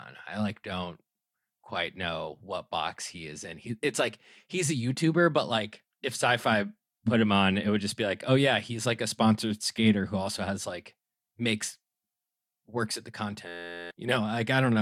I like don't quite know what box he is in. He, it's like he's a YouTuber, but like if sci-fi put him on, it would just be like, oh yeah, he's like a sponsored skater who also has like makes works at the content You know, like I don't